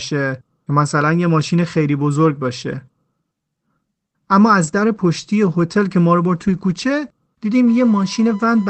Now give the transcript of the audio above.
باشه یا مثلا یه ماشین خیلی بزرگ باشه اما از در پشتی هتل که ما رو برد توی کوچه دیدیم یه ماشین وند به اندازه